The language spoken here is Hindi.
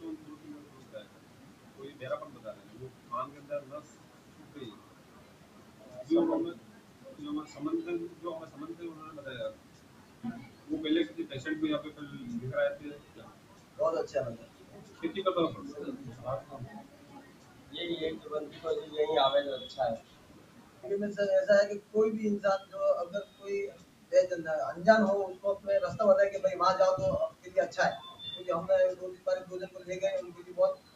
तो दो तीन मिनट रुकता है कोई डेरापन बता रहे हैं वो पान के अंदर नस सूख गई जो हमें जो हमारे संबंध जो हमारे संबंध थे उन्होंने बताया वो पहले किसी पेशेंट को यहाँ पे कल दिख रहे थे बहुत अच्छा लगा मतलब। खेती करता हूँ ये ये बंदी को यही आवेदन अच्छा है में ऐसा है कि कोई भी इंसान जो अगर कोई अनजान हो उसको अपने रास्ता बताए कि भाई वहाँ जाओ तो आपके लिए अच्छा है क्योंकि हमने दो तीन बार दो जन को ले गए उनके लिए बहुत